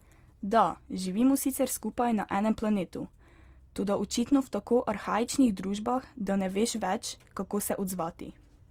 Da, živimo sicer skupaj na enem planetu, toda očitno v tako arhaičnih družbah, da ne veš več, kako se odzvati.